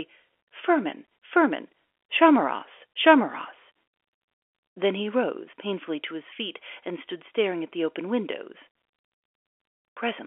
Firmin, Firmin, Charmerace, Charmerace. Then he rose painfully to his feet and stood staring at the open windows. Presently